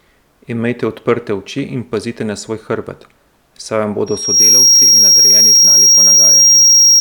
Imejte odprte oči in pazite na svoj hrbet, saj vam bodo sodelavci in nadrejeni znali ponagajati.